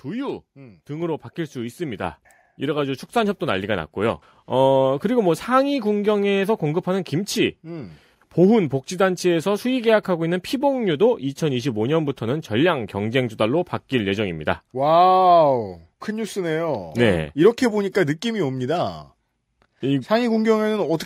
두유 음. 등으로 바뀔 수 있습니다. 이래가지고 축산협도 난리가 났고요. 어, 그리고 뭐 상위 군경에서 공급하는 김치, 음. 보훈 복지단체에서 수의 계약하고 있는 피복류도 2025년부터는 전량 경쟁 주달로 바뀔 예정입니다. 와우, 큰 뉴스네요. 네. 이렇게 보니까 느낌이 옵니다. 이... 상위 공경에는 어떻게